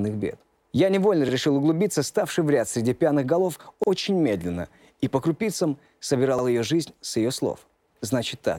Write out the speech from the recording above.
бед. Я невольно решил углубиться, ставший в ряд среди пьяных голов очень медленно, и по крупицам собирал ее жизнь с ее слов. Значит так,